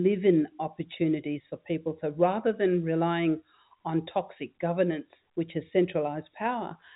enliven opportunities for people? So rather than relying on toxic governance, which has centralized power.